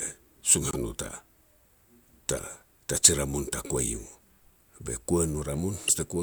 e sung no ta-ta-ta ji ramun ta kua yu, be kua nu ramun te kua